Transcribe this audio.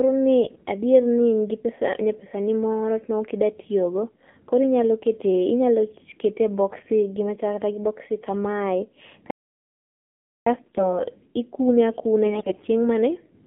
ni adier ne ingi nyapesani moro to ne ok idwa tiyogo, koro inyalo kete, inyalo kete e boxi[csc], gima chal kata gi boxi kamae kasto ikune akuna nyaka chieng mane,